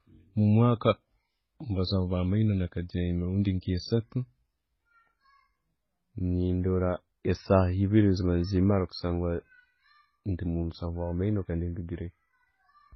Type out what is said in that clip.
Omuwaka, abasaho ba maino nagagyayo emirundi nke'esatu, nendora esaaha ebiri ziba nezimara kusangwa ndi wo'omusaho wamaino, ndugireyo.